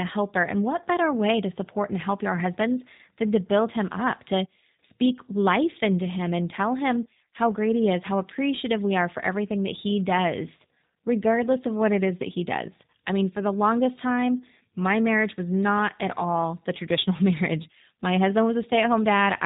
helper. And what better way to support and help your husbands than to build him up, to speak life into him and tell him how great he is, how appreciative we are for everything that he does, regardless of what it is that he does. I mean, for the longest time, my marriage was not at all the traditional marriage. My husband was a stay at home dad.